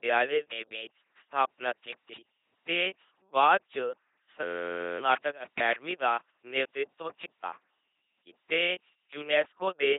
विद्यालय दी बी स्थापना कीती ते बाद इच नाटक अकैडमी दा नेतृत्व कीता, ते यूनेस्को दे